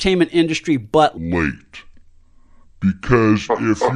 entertainment industry but late. Because if you're